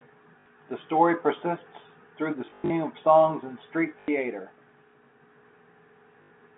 The story persists through the singing of songs and street theatre.